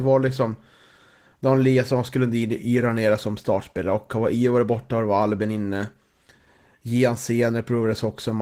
var liksom Dan Eliasson, Oskar Lundin, Yran nere som startspelare och i och var borta och det var Albin inne. Gian Sener provades också en